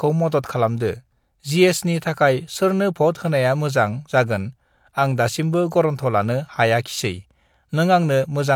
मदद खालामदो जि एस नि थाखाय सोरनो भत होनाया मोजां जागोन आं दासिमबो गरन्थ लानो हायाखिसै नों आंनो मोजां